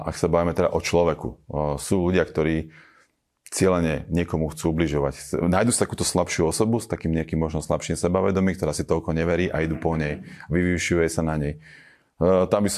ak sa bavíme teda o človeku, sú ľudia, ktorí cieľene niekomu chcú ubližovať. Nájdu sa takúto slabšiu osobu s takým nejakým možno slabším sebavedomím, ktorá si toľko neverí a idú po nej. Vyvyšuje sa na nej. E, tam by